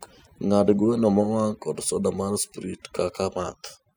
ng'ad gweno mowang' kod soda mar sprit kaka math